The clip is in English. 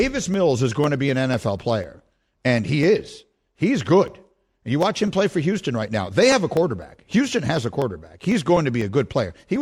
Davis Mills is going to be an NFL player. And he is. He's good. You watch him play for Houston right now. They have a quarterback. Houston has a quarterback. He's going to be a good player. He